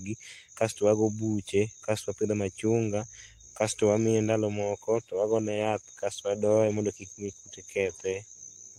kasto wago buche kasto wapidhe machunga kasto wamiye ndalo moko to wagone yath kasto wadoye mondo kik buche kethe